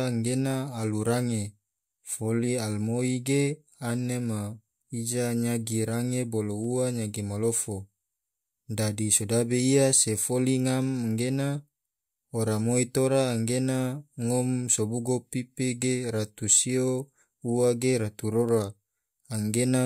nggena alu range foli almoi ge ena ma ija nyagi range bolo ua nyage malofo dadi sodabe ia so foli ngam nggena ora moi tora anggena ngom sobugo pipi ge ratu sio ua ge ratu rora anggena